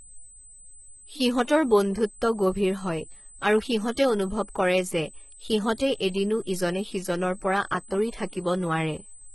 সিহঁতৰ বন্ধুত্ব গভীৰ হয় আৰু সিহঁতে অনুভৱ কৰে যে সিহঁতে এদিনো ইজনে সিজনৰ পৰা আঁতৰি থাকিব নোৱাৰে।